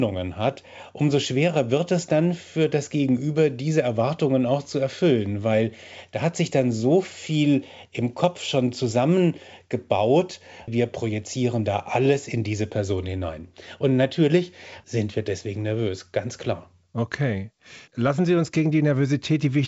Hoffnungen hat, umso schwerer wird es dann für das Gegenüber, diese Erwartungen auch zu erfüllen, weil da hat sich dann so viel im Kopf schon zusammengebaut, wir projizieren da alles in diese Person hinein. Und natürlich sind wir deswegen nervös, ganz klar. Okay. Lassen Sie uns gegen die Nervosität die